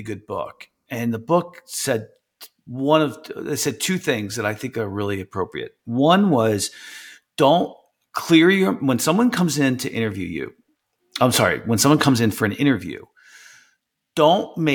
good book, and the book said one of it said two things that I think are really appropriate. One was don't clear your when someone comes in to interview you i'm sorry when someone comes in for an interview don't make